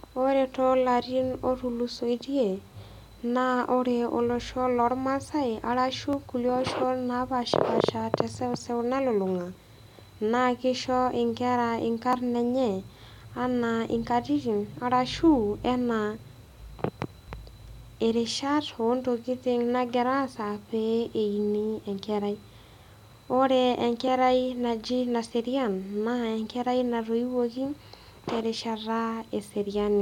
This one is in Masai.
Ore toolarin otulusoitie, naa ore olosho lolmaasai arashu kulie oshon loopaashipaasha teseuseu nalulung'a, naa keisho inkera inkarn enye anaa inkatitin arashu anaa irishat ontokitin nagira aasa pee eini enkerai. Ore enkerai naji Naserian naa enkerai natoiwuoki tenkata eseriani.